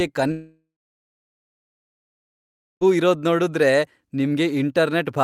connect ನಗು ಇರೋದ್ನೋಡುದ್ರೆ ನಿಮ್ಗೆ ಇಂಟರ್ನೆಟ್